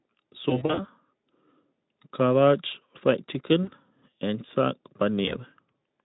Soba Karaage Fried Chicken and Saag Paneer